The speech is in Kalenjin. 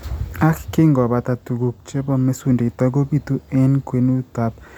Ak kingo pata tuguuk che po mesundeito, kobiitu eng' kwenutap